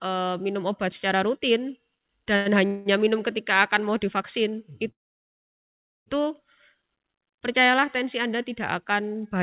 uh, minum obat secara rutin dan hanya minum ketika akan mau divaksin hmm. itu percayalah tensi anda tidak akan